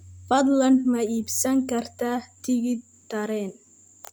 fadlan ma ii iibsan kartaa tigidh tareen